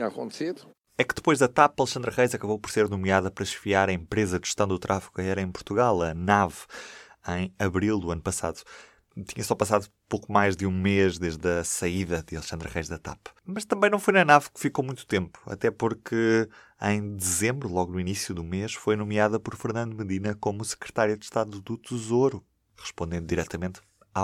acontecido. É que depois da TAP, Alexandra Reis acabou por ser nomeada para chefiar a empresa de gestão do tráfego aéreo em Portugal, a NAV, em abril do ano passado tinha só passado pouco mais de um mês desde a saída de Alexandre Reis da TAP. Mas também não foi na nave que ficou muito tempo, até porque em dezembro, logo no início do mês, foi nomeada por Fernando Medina como secretária de Estado do Tesouro, respondendo diretamente